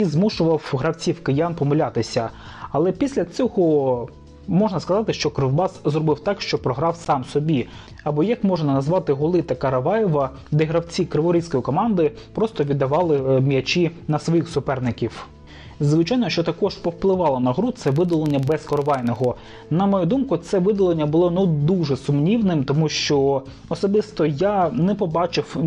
змушував гравців киян помилятися. Але після цього. Можна сказати, що Кривбас зробив так, що програв сам собі. Або як можна назвати голи та Караваєва, де гравці криворізької команди просто віддавали е, м'ячі на своїх суперників. Звичайно, що також повпливало на гру це видалення без безкорвайного. На мою думку, це видалення було ну дуже сумнівним, тому що особисто я не побачив